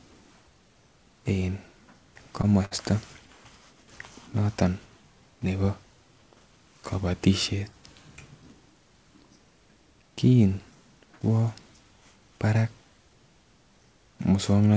en komosto noton nebo kobotishet kin kwo barak muswoknotet